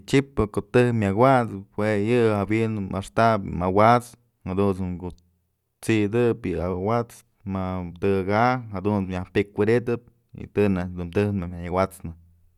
chyëpë ko'o tëjk myak awat'sëp jue yë jawi'in muk axtap mëwat's jadunt's ku t'sidëp yë awat's ma tëkëka jadun myaj pi'ik wëdytëp y të najk dun tëj yak awat'snë.